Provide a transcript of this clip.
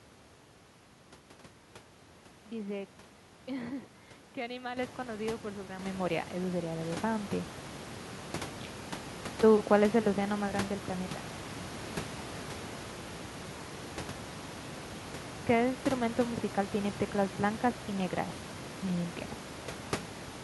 Dice, ¿qué animal es conocido por su gran memoria? Eso sería el elefante. ¿Tú cuál es el océano más grande del planeta? ¿Qué instrumento musical tiene teclas blancas y negras? El piano.